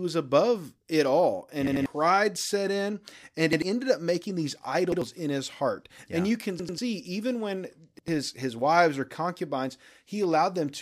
was above it all and yeah. pride set in and he ended up making these idols in his heart yeah. and you can see even when his his wives or concubines he allowed them to